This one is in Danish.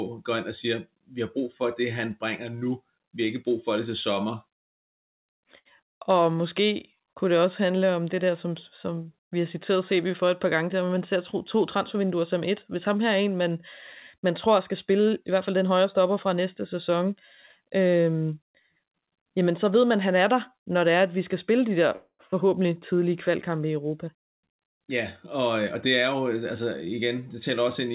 på, går ind og siger, vi har brug for det, han bringer nu, vi har ikke brug for det til sommer. Og måske kunne det også handle om det der, som, som vi har citeret CB for et par gange, der man ser to, to transfervinduer som et. Hvis ham her er en, man, man tror skal spille, i hvert fald den højre stopper fra næste sæson, øhm, jamen så ved man, at han er der, når det er, at vi skal spille de der forhåbentlig tidlige kvalkampe i Europa. Ja, og, og det er jo, altså igen, det taler også ind